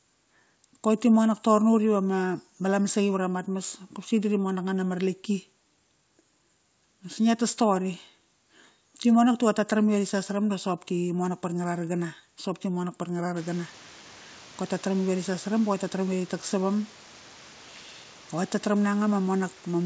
Koir ti monak toqon nut ivama lamasaqi varamat mas. Kop si di ri monak nga nama rletki. Sa ngia tas toqori. Timonak di qoir tataram ive ri sasaram dap ti monak vat ngara rangana. Soqop ti monak vat ngara ragana. Qoir ta taram ive ri sasaram ba qoir ta taram ive ri taksavam ba qoir ta taram na anga ma monak.